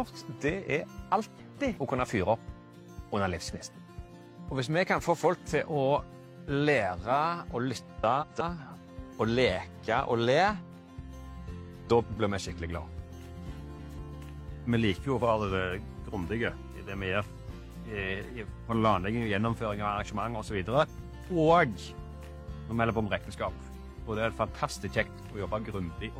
vårt det er alltid å kunne fyre opp under livsgnisten. Og hvis vi kan få folk til å lære og lytte og leke og le da blir vi skikkelig glad. Vi liker jo å være det grundige i det vi gjør. i Planlegging, og gjennomføring av arrangement osv. Og, og vi melder på om regnskap. Og det er fantastisk kjekt å jobbe grundig